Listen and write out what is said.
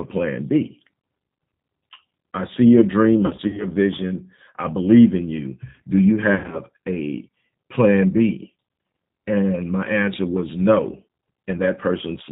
a plan B? I see your dream. I see your vision. I believe in you. Do you have a plan B? And my answer was no. And that person